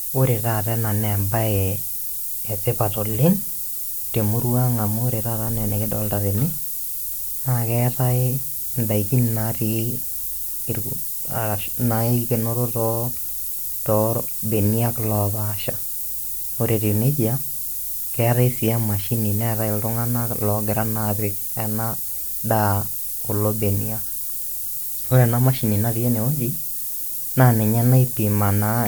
Ore taata ena naa embaye etipat oleng temurua ang amu ore taata enaa enikidolta tene naa keetae indaikin natii irk arashu naikenoro too torbeniak lopaasha ore etiu nejia keetae sii emashini neetae iltung'anak logira naa apik ena daa kulo benia ore ena mashini natii enewueji naa ninye naipima naa